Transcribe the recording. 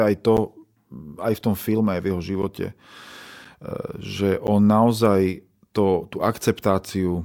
aj to, aj v tom filme, aj v jeho živote, e, že on naozaj to, tú akceptáciu e,